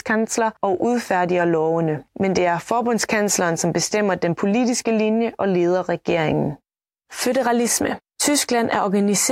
bundeskansler og udfærdiger lovene, men det er forbundskansleren, som bestemmer den politiske linje og leder regeringen. Føderalisme. Tyskland er organiseret